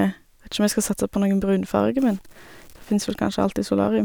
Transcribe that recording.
ikke om jeg skal satse på noen brunfarge, men der finnes vel kanskje alltid solarium.